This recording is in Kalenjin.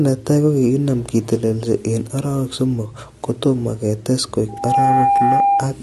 netai, kokinaam kitelelsi en arawek somok kotomo ketes koik arawek loo ak